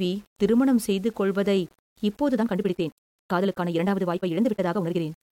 திருமணம் செய்து கொள்வதை இப்போதுதான் கண்டுபிடித்தேன், காதலுக்கான இரண்டாவது வாய்ப்பை இழந்துவிட்டதாக உணர்கிறேன்.